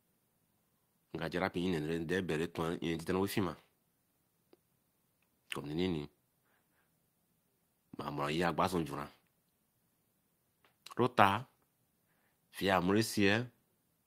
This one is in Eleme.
nkaja pee enu nde berre intite wey filma ami nini ma ee agha say njura rota fiamirasiye